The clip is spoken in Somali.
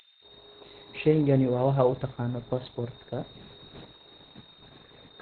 Sheeygani wa waxaa utaaqanaa passport